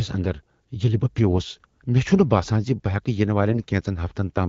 اندر ییلِہ بہٕ پِیوس ۔ مےٚ چھنہٕ باسان زِ بہٕ ہیکہٕ ینہٕ والین کینژن ہفتن تام